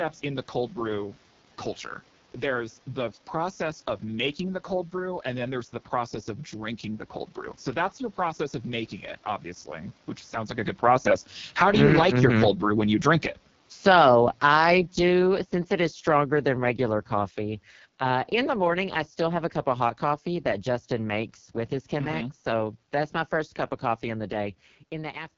steps in the cold brew culture. There's the process of making the cold brew, and then there's the process of drinking the cold brew. So that's your process of making it, obviously, which sounds like a good process. How do you mm-hmm. like your mm-hmm. cold brew when you drink it? So I do, since it is stronger than regular coffee, uh, in the morning, I still have a cup of hot coffee that Justin makes with his mm-hmm. Chemex. Mm-hmm. So that's my first cup of coffee in the day. In the